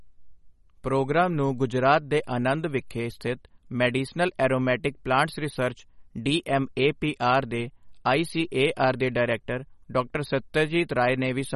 Programme ਨੂੰ ਗੁਜਰਾਤ ਦੇ ਅਨੰਦ ਵਿਖੇ ਸਥਿਤ medicinal aromatic plants research DMAPR ਦੇ ਆਈਸੀਏਆਰ ਦੇ ਡਾਇਰੈਕਟਰ ਡਾ. ਸੱਤਯਜੀਤ ਰਾਏ ਨੇ ਵੀ